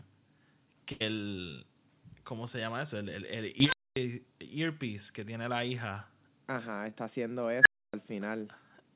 que el. ¿Cómo se llama eso? El, earpiece que tiene la hija Ajá, está haciendo eso el final.